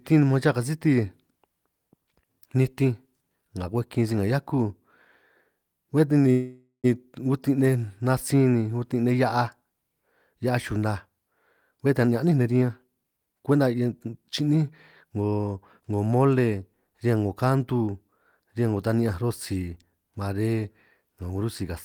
titín nej man chuhua kasiti nitinj, nga kwej kin si nga hiaju bé ta ni utin' nej natsin ni utinj nej hia'aj hia'aj chunaj, bé ta ni a'nin nej riñanj kwenta chi'ní 'ngo 'ngo mole riñan 'ngo kantu, riñan 'ngo ta ni'ñanj rotsi mare nga 'ngo ro'si